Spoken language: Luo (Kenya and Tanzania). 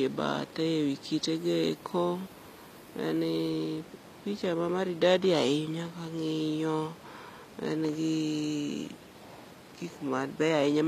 e bathe e wi kite go eko, en picha ma maridadi ahinya ka ng'iyo. En gi gik mabeyo ahinya